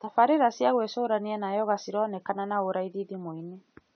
Tbarĩra cia gwĩcurania na yoga cironekana na ũraithi thimũ-inĩ,